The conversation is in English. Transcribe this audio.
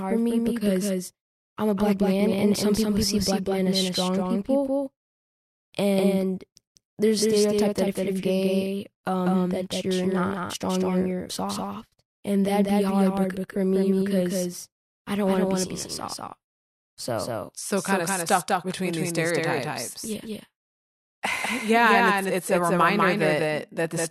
hard for me because I'm a black man and some people see black men as strong people. And there's a stereotype that if you're gay, um, that you're not strong, you're soft. And that'd be hard bec- for me because I don't want to be seen as soft. So so kind of stuck between these stereotypes. Yeah. Yeah, and it's it's a reminder that that